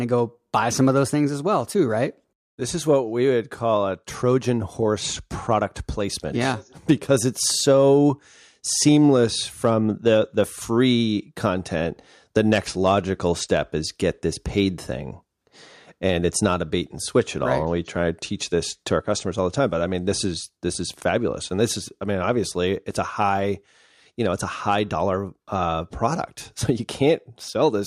to go buy some of those things as well, too, right? This is what we would call a Trojan horse product placement. Yeah. Because it's so seamless from the the free content. The next logical step is get this paid thing and it's not a bait and switch at all. Right. And we try to teach this to our customers all the time. But I mean, this is this is fabulous, and this is I mean, obviously, it's a high, you know, it's a high dollar uh, product, so you can't sell this